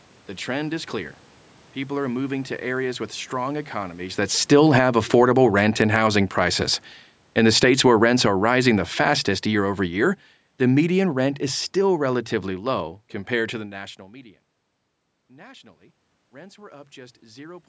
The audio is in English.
The trend is clear. People are moving to areas with strong economies that still have affordable rent and housing prices. In the states where rents are rising the fastest year over year, the median rent is still relatively low compared to the national median. Nationally, rents were up just